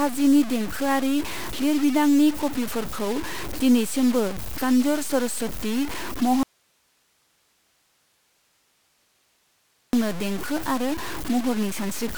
शाहजीनि देंखोआरि लिरबिदांनि कपिफोरखौ दिनैसिमबो तन्जौर सरस्वती महल जोंनो देंखो आरो महरनि सानस्रिखौ